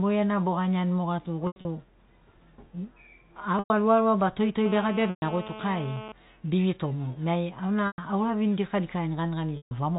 moirana boganiani moga tu goi tu aua ruarua ba toitoi begabia be goi tu kai bevitomu nai auna aura vini dikadikaiani ganigani vamoka